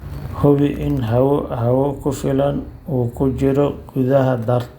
Hubi in hawo hawo ku filan uu ku jiro gudaha daarta.